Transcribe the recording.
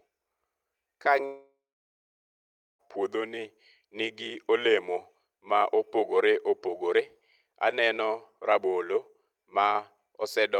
Ka ang'iyo puodhoni nigi olemo ma opogore opogore. Aneno rabolo ma osedongo